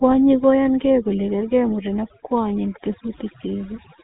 Kwonyiik koyan kee kole kergee muren ak kwony eng' tesutik cheibu.